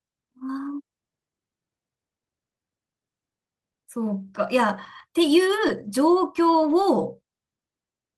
あーそうか。いや、っていう状況を、